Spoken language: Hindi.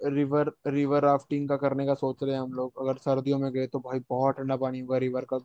रिवर रिवर राफ्टिंग का करने का सोच रहे हैं हम लोग अगर सर्दियों में गए तो भाई बहुत ठंडा पानी होगा रिवर का